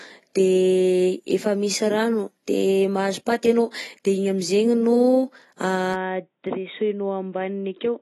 de efa misy rano de mahazo paty anao, de igny am'zaigny no dressenao ambaniny akeo,